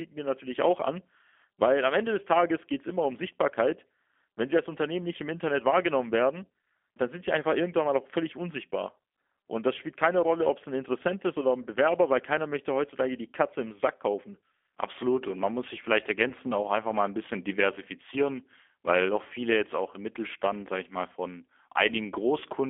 bieten wir natürlich auch an, weil am Ende des Tages geht es immer um Sichtbarkeit. Wenn sie als Unternehmen nicht im Internet wahrgenommen werden, dann sind sie einfach irgendwann mal auch völlig unsichtbar. Und das spielt keine Rolle, ob es ein Interessent ist oder ein Bewerber, weil keiner möchte heutzutage die Katze im Sack kaufen. Absolut. Und man muss sich vielleicht ergänzen, auch einfach mal ein bisschen diversifizieren, weil doch viele jetzt auch im Mittelstand, sage ich mal, von einigen Großkunden